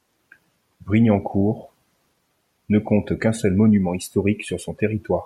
Brignancourt ne compte qu'un seul monument historique sur son territoire.